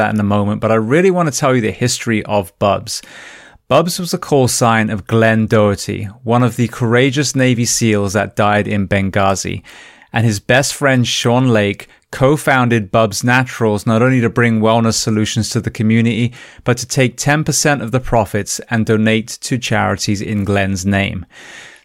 that in a moment, but I really want to tell you the history of Bubs. Bubs was a call sign of Glenn Doherty, one of the courageous Navy SEALs that died in Benghazi, and his best friend Sean Lake co founded Bubs Naturals not only to bring wellness solutions to the community, but to take 10% of the profits and donate to charities in Glenn's name.